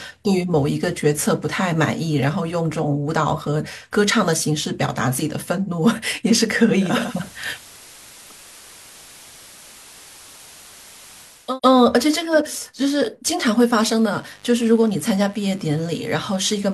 对于某一个决策不太满意，然后用这种舞蹈和歌唱的形式表达自己的愤怒 也是可以的。嗯，而且这个就是经常会发生的，就是如果你参加毕业典礼，然后是一个